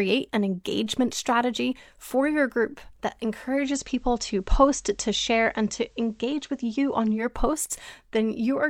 create an engagement strategy for your group that encourages people to post, to share, and to engage with you on your posts, then you are